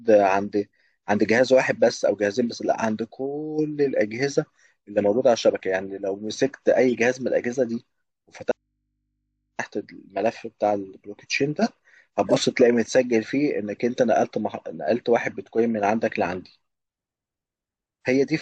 عند عند جهاز واحد بس أو جهازين بس لا عند كل الأجهزة اللي موجودة على الشبكة يعني لو مسكت أي جهاز من الأجهزة دي وفتحته فتحت الملف بتاع البلوك تشين ده هتبص تلاقي متسجل فيه انك انت نقلت مح... نقلت واحد بيتكوين من عندك لعندي هي دي